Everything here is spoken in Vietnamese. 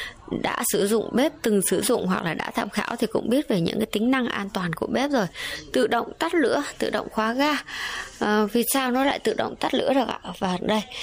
đã sử dụng bếp từng sử dụng hoặc là đã tham khảo thì cũng biết về những cái tính năng an toàn của bếp rồi tự động tắt lửa tự động khóa ga à, vì sao nó lại tự động tắt lửa được ạ và đây